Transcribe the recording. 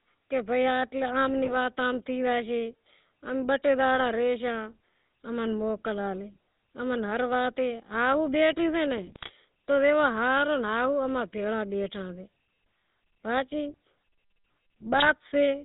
کہ ماں نیں موکل ہلو، باپ سے